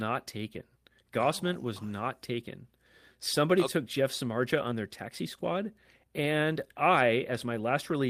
not taken. Gausman oh, was not taken. Somebody okay. took Jeff Samardzija on their taxi squad, and I, as my last